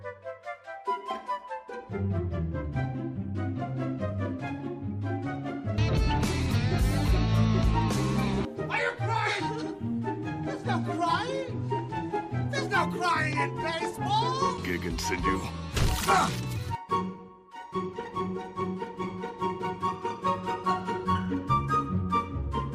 crying in baseball! Gig and sinew. I'm